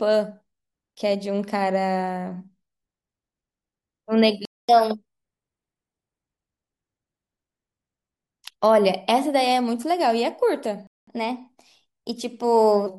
que é de um cara, um negão. Olha, essa daí é muito legal e é curta, né? E tipo,